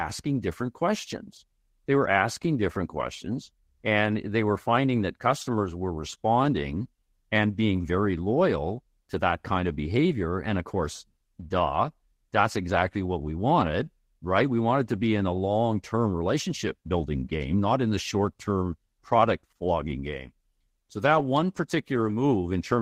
asking different questions. They were asking different questions, and they were finding that customers were responding and being very loyal to that kind of behavior. And of course, duh, that's exactly what we wanted, right? We wanted to be in a long term relationship building game, not in the short term product flogging game. So that one particular move in terms